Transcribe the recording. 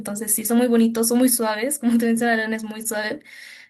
entonces sí, son muy bonitos, son muy suaves, como te menciona, León es muy suave,